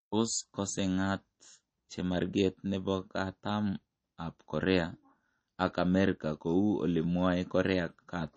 tos kocncengat chemarket nebo kaatarm ab korea ak america kou ole mwae korea kaartam